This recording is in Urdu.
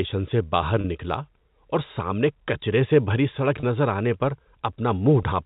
سے باہر نکلا اور سامنے کچرے سے بھری سڑک نظر آنے پر اپنا منہ ڈھانپ